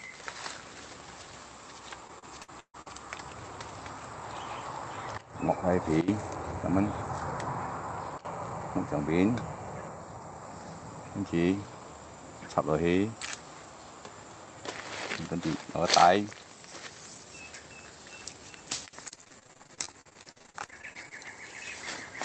ngọt hai tí cảm ơn một tràng biến anh chị sắp rồi hí anh chị ở tay